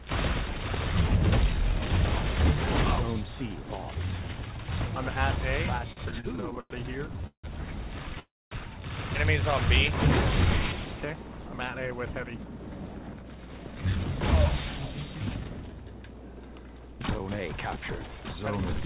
Zone C lost. I'm at A. There's nobody here enemies on B. Okay, I'm at A with heavy. Zone A captured. Zone